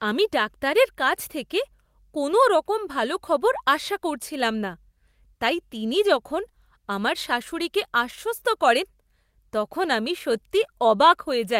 আমি ডাক্তারের কাছ থেকে কোনওরকম ভাল খবর আশা করছিলাম না, তাই তিনি যখন আমার শাশুড়িকে আশ্বস্ত করেন, তখন আমি সত্যিই অবাক হয়ে